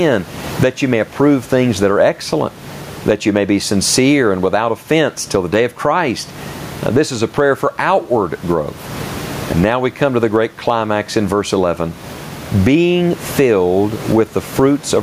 10 that you may approve things that are excellent, that you may be sincere and without offense till the day of Christ. This is a prayer for outward growth. And now we come to the great climax in verse 11 being filled with the fruits of